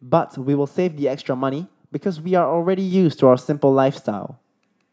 but we will save the extra money because we are already used to our simple lifestyle